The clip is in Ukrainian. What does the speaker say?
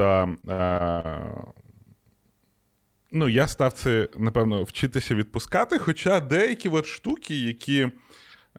е- ну, я став це, напевно, вчитися відпускати. Хоча деякі от штуки, які